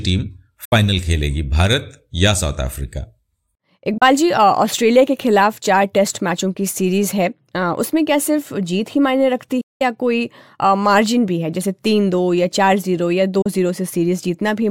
team final खेलेगी भारत या South Africa Iqbal ji Australia के खिलाफ चार टेस्ट मैचों की सीरीज है उसमें क्या सिर्फ जीत ही मायने रखती या कोई मार्जिन भी है जैसे तीन दो या चार जीरो या दो जीरो से सीरीज जीतना भी